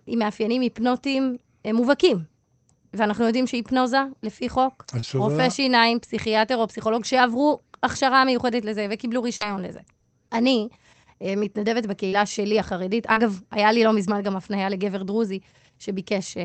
עם מאפיינים היפנוטיים מובהקים. ואנחנו יודעים שהיפנוזה, לפי חוק, השאלה... רופא שיניים, פסיכיאטר או פסיכולוג שעברו הכשרה מיוחדת לזה וקיבלו רישיון לזה. אני אה, מתנדבת בקהילה שלי, החרדית. אגב, היה לי לא מזמן גם הפניה לגבר דרוזי שביקש אה,